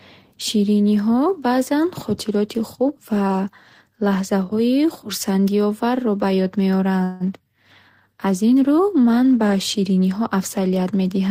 Шириниҳо баъзан хотироти хуб ва лаҳзаҳои хурсандиоварро ба ёд меоранд. Аз ин рӯ, ман ба шириниҳо афзалият медиҳам.